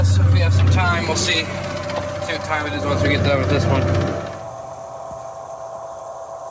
guess, if we have some time. We'll see. See what time it is once we get done with this one.